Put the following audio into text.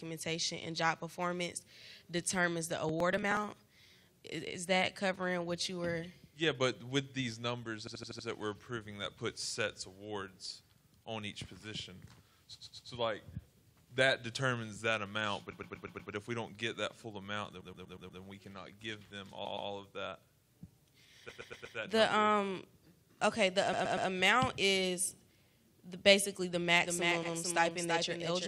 documentation and job performance determines the award amount. Is, is that covering what you were? Yeah, but with these numbers that we're approving, that puts sets awards on each position. So like that determines that amount, but if we don't get that full amount, then we cannot give them all of that. that the um, okay, the amount is the, basically the maximum stipend that you're eligible